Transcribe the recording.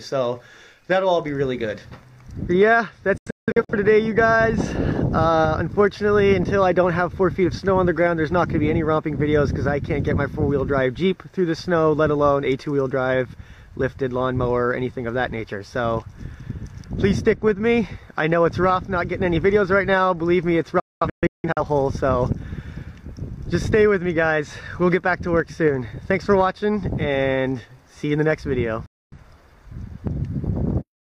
So that'll all be really good. But yeah, that's the video for today, you guys. Uh, unfortunately, until I don't have four feet of snow on the ground, there's not going to be any romping videos because I can't get my four-wheel drive Jeep through the snow, let alone a two-wheel drive lifted lawnmower, anything of that nature. So please stick with me. I know it's rough not getting any videos right now. Believe me, it's rough living in this hellhole. So just stay with me guys. We'll get back to work soon. Thanks for watching and see you in the next video.